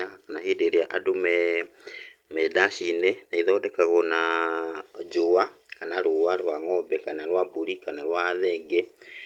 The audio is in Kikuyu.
kana hĩndĩ ĩrĩa andũ me, me ndaci-inĩ, nethondekagwo na njũa kana rũa rwa ng'ombe, kana rwa mbũri kana rwa thenge.